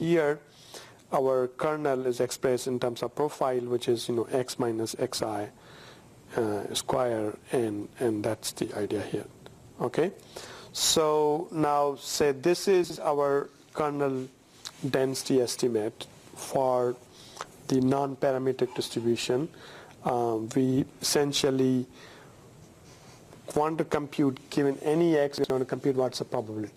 here our kernel is expressed in terms of profile which is you know x minus xi uh, square and and that's the idea here okay so now say this is our kernel density estimate for the non-parametric distribution um, we essentially want to compute given any x we want to compute what's the probability